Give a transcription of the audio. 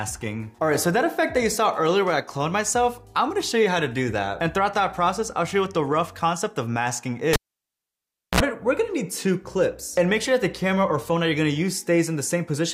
masking. All right, so that effect that you saw earlier where I cloned myself, I'm gonna show you how to do that. And throughout that process, I'll show you what the rough concept of masking is. started, we're gonna need two clips. And make sure that the camera or phone that you're gonna use stays in the same position